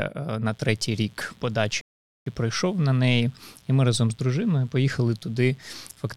е, на третій рік подачі пройшов на неї. І ми разом з дружиною поїхали туди